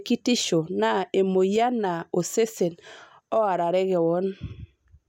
kitisho naa emoyian naa osesen oorare kewon.